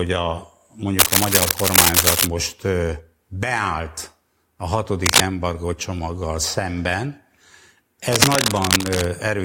hogy a, mondjuk a magyar kormányzat most beállt a hatodik embargó csomaggal szemben, ez nagyban